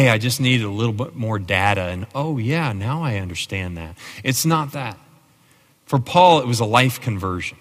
I just needed a little bit more data, and oh, yeah, now I understand that. It's not that. For Paul, it was a life conversion.